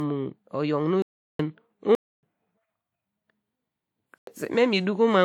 mu oyor nu omo krese me mi duko mam